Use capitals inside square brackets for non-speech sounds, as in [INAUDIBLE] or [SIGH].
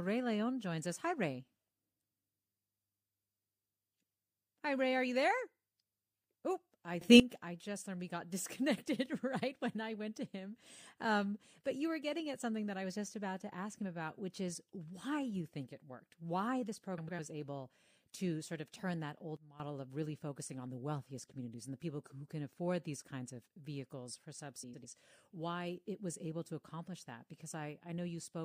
ray leon joins us hi ray Hi, Ray. Are you there? Oop. I think I just learned we got [LAUGHS] disconnected [LAUGHS] right when I went to him. Um, but you were getting at something that I was just about to ask him about, which is why you think it worked, why this program was able to sort of turn that old model of really focusing on the wealthiest communities and the people who can afford these kinds of vehicles for subsidies, why it was able to accomplish that. Because I, I know you spoke